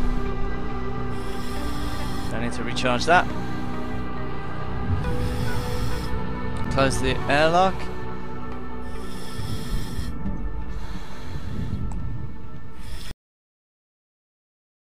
I need to recharge that. Close the airlock.